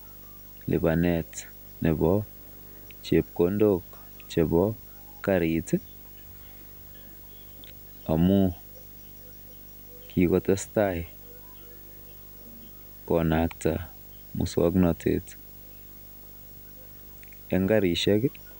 lipanet ab chepkondok chebo karit amun kigotestai konakta muswoknatet, en karishek i